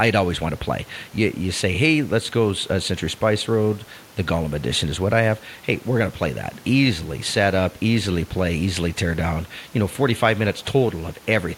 I'd always want to play. You, you say, hey, let's go uh, Century Spice Road. The Golem Edition is what I have. Hey, we're going to play that. Easily set up, easily play, easily tear down. You know, 45 minutes total of everything.